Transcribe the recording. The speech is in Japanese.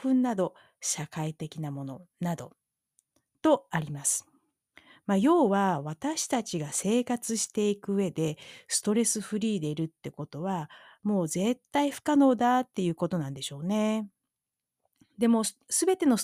奮など社会的なものなどとあります。まあ、要は私たちが生活していく上でストレスフリーでいるってことはもう絶対不可能だっていうことなんでしょうね。でも全てのス